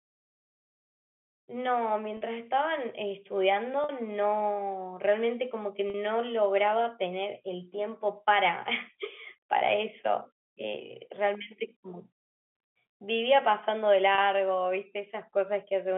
No, mientras estaban eh, estudiando, no, realmente como que no lograba tener el tiempo para, para eso. Eh, realmente como vivía pasando de largo, viste, esas cosas que hace